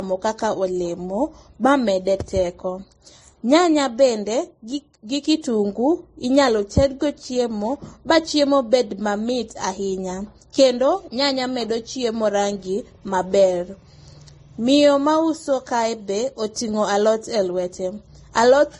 kaka olemo mamede teko. Nyanya bende gi kitunguu inyalo tedgo chiemo ma chiemo bed mamit ahinya. Kendo, nyanya medo chiemo rangi maber. Miyo mauso kae be oting'o alot e luete .Alot